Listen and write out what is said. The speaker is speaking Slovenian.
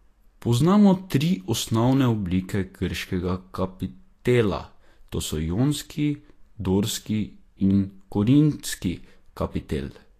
Poznamo tri osnovne oblike grškega kapitela, to so jonski, dorski in korintski kapitel.